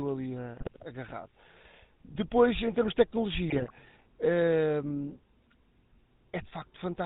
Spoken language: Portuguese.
ali agarrado. Depois, em termos de tecnologia, é de facto fantástico.